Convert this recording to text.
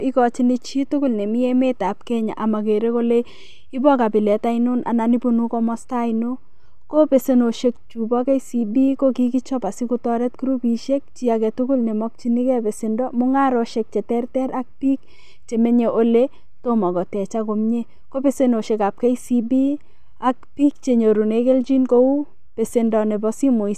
igochin chi tugul nemi emet ab Kenya omogere kole ibo kabilet ainon anan ibunu komasta ainon, ko besenosiek chubo KCB ko kikichon asikotoret kurubisiek chi agetugul nemokyingen besendo, mung'arosiek cheterter ab biik chemenye oletomo kotechak komyee, ko besenosiek ab KCB ab biik chenyorunen kenjin kou besendo nebo simoisiek